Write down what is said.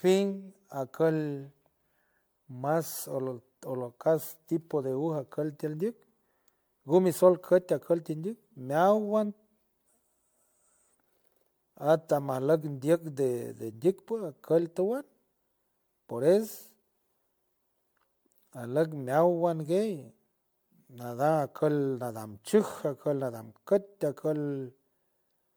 delfin, acol mas olo olocasti tipo de aguja caltieldiuc, gumisoid cutl teacolt tndiuc nawal atamasloc ndiec de denyec apue acolt tawal por es aslog miawan guey nadaa acolt nada shuck coca lanlacot teacolt.